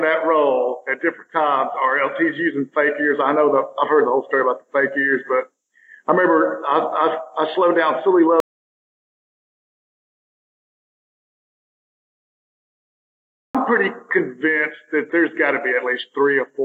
that role at different times, or LT's using fake ears. I know the I've heard the whole story about the fake ears, but I remember I, I, I slowed down Silly Love I'm pretty convinced that there's got to be at least three or